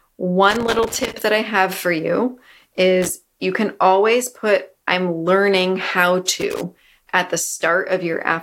One little tip that I have for you is you can always put I'm learning how to at the start of your